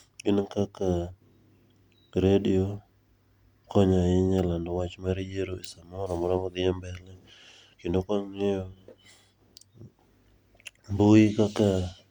gin kaka redio konyo ahinya elando wach mar yiero samoro amora ma odhiye mbele. Kendo kaka wang'eyo, mbui kaka